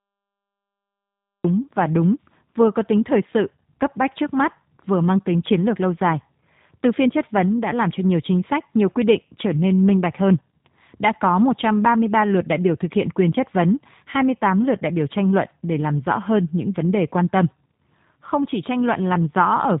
chúng và đúng – vừa có tính thời sự, cấp bách trước mắt, vừa mang tính chiến lược lâu dài. Từ phiên chất vấn đã làm cho nhiều chính sách, nhiều quy định trở nên minh bạch hơn. Đã có 133 lượt đại biểu thực hiện quyền chất vấn, 28 lượt đại biểu tranh luận để làm rõ hơn những vấn đề quan tâm. Không chỉ tranh luận làm rõ ở